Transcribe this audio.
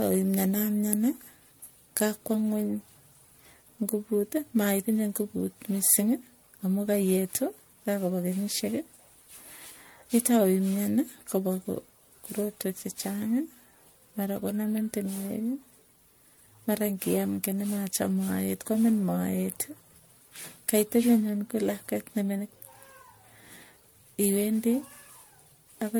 imian amiani kakwo ng'eny nguvuti maitinye nguvut misiing, amu kaietu kakopa kenyisieki itau imiani kopwa korotwek chechang'i marakonamin tingweki marangiam kii nemacham maet kwamin maeti kaitepii anyu kuu lakwet nemining, iwendii agoi